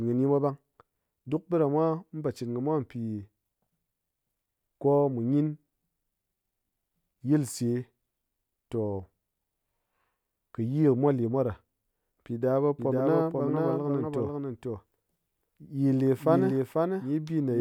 kɨni ɓang duk ɓiɗamwa mu po chɨn kɨni a pi ko mu ngyin yilse to-kɨyi mwa lemwa ɗa. Piɗa ɓe pomina ɓe ngha polikini tɔ yii le fan ba bi